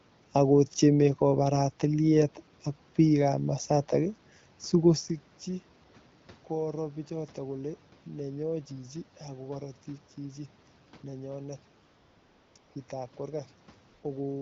akotyeme kobaraa tiliet ak bikab komasatak ii sikosikyi koroo bichatak kole nenyon chichi ako korotik chichi nenyonet, chitab kurgat